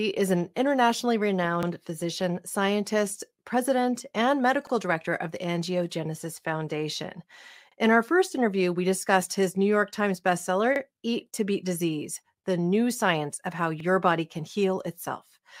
is an internationally renowned physician, scientist, president, and medical director of the Angiogenesis Foundation. In our first interview, we discussed his New York Times bestseller, Eat to Beat Disease The New Science of How Your Body Can Heal Itself.